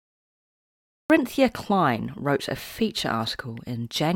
Korinthia Klein wrote a feature article in January